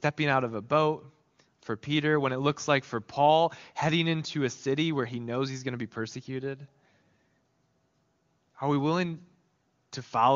stepping out of a boat for Peter, when it looks like for Paul heading into a city where he knows he's going to be persecuted? Are we willing to follow